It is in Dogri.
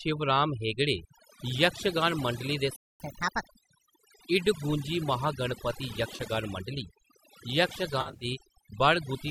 शिवराम हेगड़े, यक्षगान मंडली दे संस्थापक, इडगुंजि महागणपति यक्षगान मंडली, यक्षगान दी बडगुतिट्टु